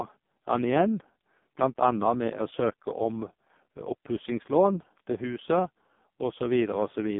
den igjen, blant anna med å søke om oppussingslån til huset, og så videre og så